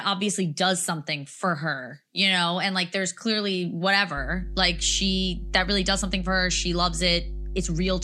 obviously does something for her, you know? And like, there's clearly whatever, like, she, that really does something for her. She loves it. It's real